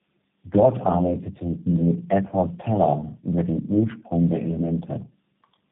Dort arbeitete sie mit Edward Teller über den Ursprung der Elemente.